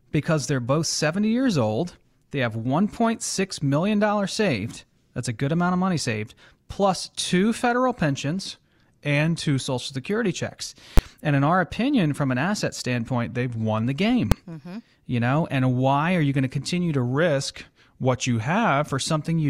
because they're both 70 years old. They have $1.6 million saved. That's a good amount of money saved, plus two federal pensions and two social security checks. And in our opinion, from an asset standpoint, they've won the game. Mm-hmm you know? And why are you going to continue to risk what you have for something you